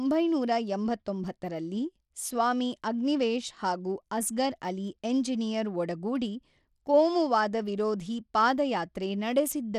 ಒಂಬೈನೂರ ಎಂಬತ್ತೊಂಬತ್ತರಲ್ಲಿ ಸ್ವಾಮಿ ಅಗ್ನಿವೇಶ್ ಹಾಗು ಅಸ್ಗರ್ ಅಲಿ ಎಂಜಿನಿಯರ್ ಒಡಗೂಡಿ ಕೋಮುವಾದ ವಿರೋಧಿ ಪಾದಯಾತ್ರೆ ನಡೆಸಿದ್ದರು.